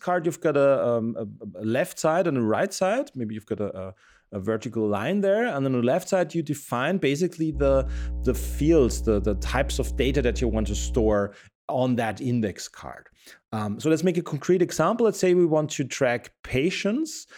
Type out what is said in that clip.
card, you've got a, um, a, left side and a right side. Maybe you've got a, a a vertical line there and on the left side you define basically the the fields the the types of data that you want to store on that index card um, so let's make a concrete example let's say we want to track patients